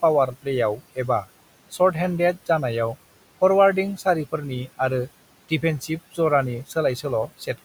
power प्लेयाव एबा shorthanded जानायाव फरवार्डिं सारिफोरनि आरो डिफेन्सिभ जरानि सोलायसोल' सेटखौ